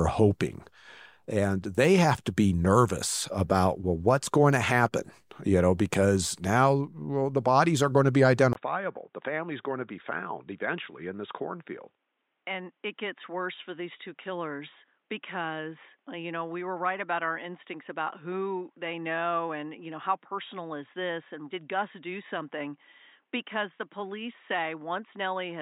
hoping. And they have to be nervous about, well, what's going to happen? You know, because now well, the bodies are going to be identifiable. The family's going to be found eventually in this cornfield. And it gets worse for these two killers because you know we were right about our instincts about who they know and you know how personal is this and did Gus do something because the police say once Nellie